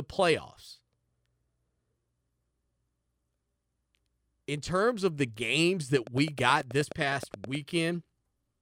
playoffs. in terms of the games that we got this past weekend